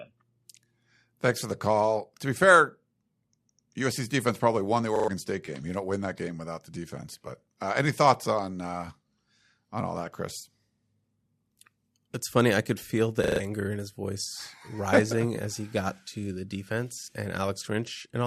Thanks for the call. To be fair, USC's defense probably won the Oregon State game. You don't win that game without the defense. But uh, any thoughts on uh, on all that, Chris? It's funny. I could feel the anger in his voice rising as he got to the defense and Alex Grinch and